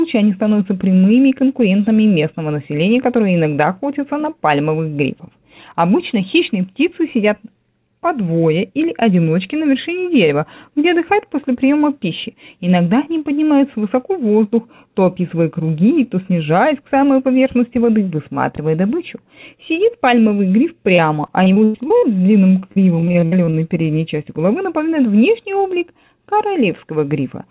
случае они становятся прямыми конкурентами местного населения, которое иногда охотится на пальмовых грибов. Обычно хищные птицы сидят по двое или одиночки на вершине дерева, где отдыхают после приема пищи. Иногда они поднимаются высоко в воздух, то описывая круги, то снижаясь к самой поверхности воды, высматривая добычу. Сидит пальмовый гриф прямо, а его силуэт с длинным кривым и оголенной передней частью головы напоминает внешний облик королевского грифа.